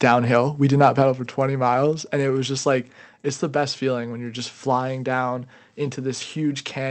downhill. We did not pedal for 20 miles, and it was just like it's the best feeling when you're just flying down into this huge